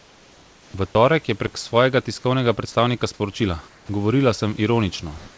V torek je prek svojega tiskovnega predstavnika sporočila: "Govorila sem ironično.